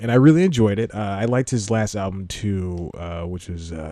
and I really enjoyed it. Uh, I liked his last album too, uh, which was uh,